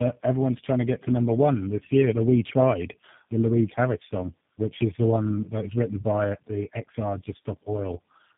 that everyone's trying to get to number one this year, the We Tried, the Louise Harris song, which is the one that is written by the XR Just Stop Oil